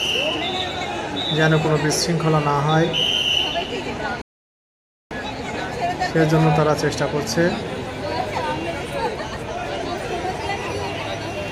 যেন কোনো বিশৃঙ্খলা না হয় সেজন্য তারা চেষ্টা করছে